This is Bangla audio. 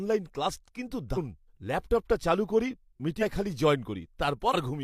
অনলাইন ক্লাস কিন্তু দারুণ। ল্যাপটপটা চালু করি, মিটিংটায় খালি জয়েন করি, তারপর ঘুমিয়ে